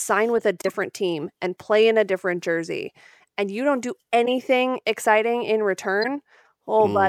sign with a different team and play in a different jersey, and you don't do anything exciting in return, oh, mm.